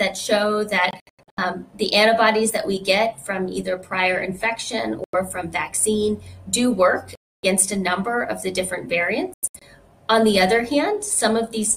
that show that um, the antibodies that we get from either prior infection or from vaccine do work against a number of the different variants. On the other hand, some of these